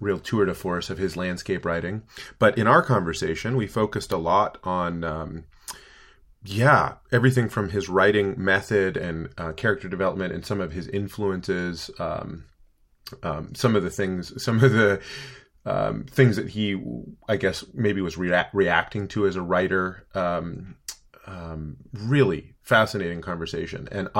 real tour de force of his landscape writing but in our conversation we focused a lot on um, yeah, everything from his writing method and uh, character development and some of his influences, um, um, some of the things, some of the um, things that he, I guess, maybe was rea- reacting to as a writer um, um, really fascinating conversation. And